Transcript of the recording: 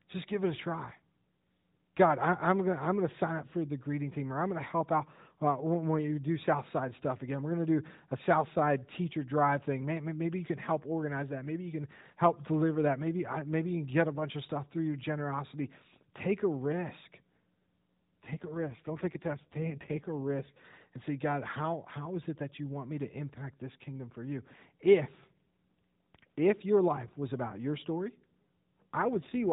Just give it a try. God, I, am gonna I'm gonna sign up for the greeting team, or I'm gonna help out uh, when you do Southside stuff again. We're gonna do a Southside teacher drive thing. Maybe, maybe you can help organize that. Maybe you can help deliver that. Maybe I, maybe you can get a bunch of stuff through your generosity. Take a risk. Take a risk. Don't take a test. Take, take a risk and say, God, how how is it that you want me to impact this kingdom for you? If if your life was about your story, I would see